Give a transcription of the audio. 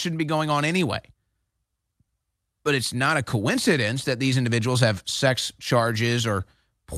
shouldn't be going on anyway. But it's not a coincidence that these individuals have sex charges or